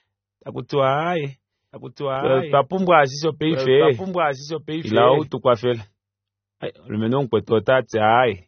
otakutiwa aaye otwapumbwa eshi paife ila utukwafele omulumenhu womukwetu otati aaye